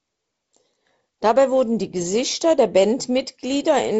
Dabei wurden die Gesichter der Bandmitglieder in